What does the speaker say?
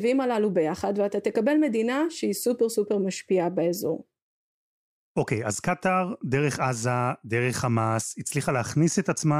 הללו ביחד ואתה תקבל מדינה שהיא סופר סופר משפיעה באזור. אוקיי, okay, אז קטאר, דרך עזה, דרך חמאס, הצליחה להכניס את עצמה